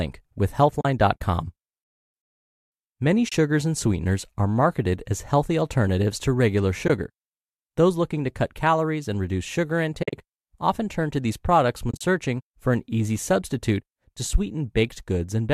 Link with Healthline.com. Many sugars and sweeteners are marketed as healthy alternatives to regular sugar. Those looking to cut calories and reduce sugar intake often turn to these products when searching for an easy substitute to sweeten baked goods and